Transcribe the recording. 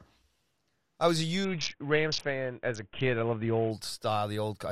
I was a huge Rams fan as a kid. I love the old style, the old. I